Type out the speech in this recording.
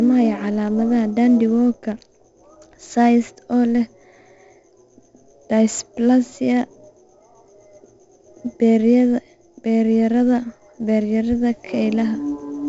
iyo calaamadaha Dandy Walker cyst oo leh dysplasia beeryarada beeryarada kelyaha?